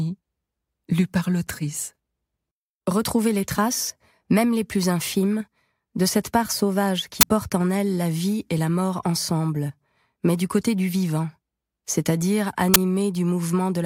lue par l'autrice. Retrouvez les traces, même les plus infimes, de cette part sauvage qui porte en elle la vie et la mort ensemble, mais du côté du vivant, c'est-à-dire animé du mouvement de la